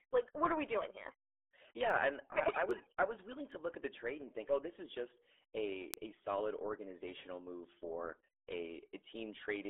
like, what are we doing here? Yeah, and I, I, was I was willing to look at the trade and think, oh, this is just a a solid organizational move for a, a team trading